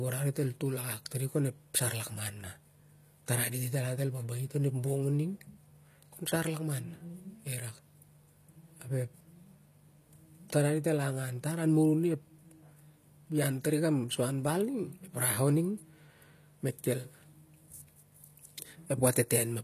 gurar dit tol akak to i kon ep san lakman tarai dit dit el an dit elbab a it kon sar lakman ap ep tarai dit el angau tar ap murum i kam ian tari kam suan baling ep rah on ning mit kel ep wateteu